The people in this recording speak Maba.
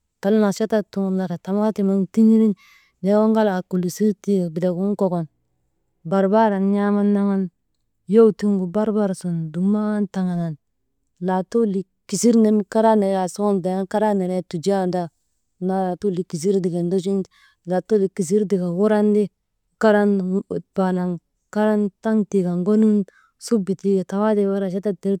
tal nat chatat suŋun laka tamaatim waŋ tiŋirin joko ŋalaa kulisir tii ka bitagin kokon barbaarak n̰aaman naŋan yowuu tiŋgu barbar suŋ dumnan taŋanan laatuu likisir nir karaa nenee aasuŋun, karaa nenee tujandaa «hesitation» laatuu tikisir tika wuran ti «hesitation» karan taŋ tiikan ŋonun, subu tiika tamaatim wala chatat dir